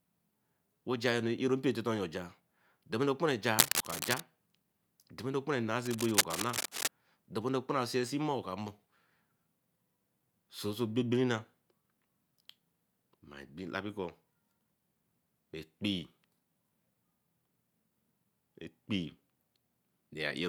wo jar enu eteron mpio jar, jaberenu oka kparan jar oka ja, karabenu okapenru nah soebo oka na dubu oneē oka kparan seemor oka mor, soso gbin nna. Mai bin labikor ekpee ba erun